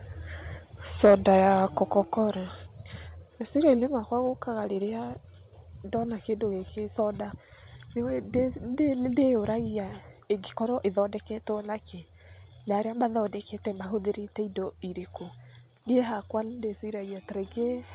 Soda ya Cocacola, meciria-inĩ makwa gũkaga rĩrĩa ndona kĩndũ gĩkĩ, coda. Nĩndĩyũragia ĩngĩkorwo ĩthondeketwo na kĩ? na arĩa mathondekete mahũthĩrĩte indo irĩkũ. Niĩ hakwa nĩndĩciragia ta rĩngĩ